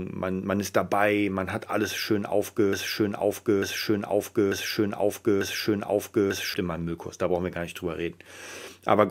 man, man ist dabei, man hat alles schön aufgestaffelt. immer ein Müllkurs, da brauchen wir gar nicht drüber reden. Aber